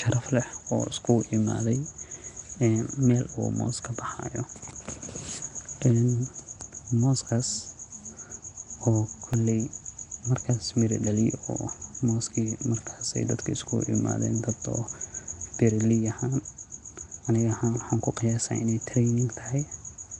sharaf leh oo iskuguimadey, een mel u moss kabaxayo, een mosskas, oo koley markas mira daliye, oo mosski markasi dadka iskulaimaden, dad oo beraley ahan, aniga ahan waxan kuqiyasa inay training taxay,